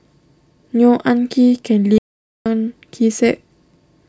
Neo Anngee Ken Lim Tan Kee Sek